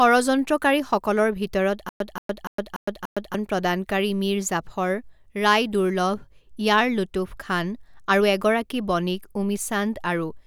ষড়যন্ত্ৰকাৰীসকলৰ ভিতৰত প্ৰদানকাৰী মিৰ জাফৰ, ৰায় দুৰ্লভ, য়াৰ লুতুফ খান আৰু এগৰাকী বণিক ওমিচান্দ আৰু